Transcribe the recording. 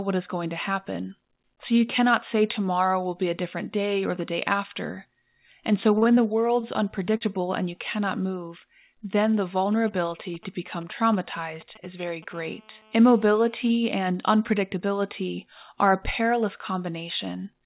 what is going to happen. So you cannot say tomorrow will be a different day or the day after. And so when the world's unpredictable and you cannot move, then the vulnerability to become traumatized is very great. Immobility and unpredictability are a perilous combination.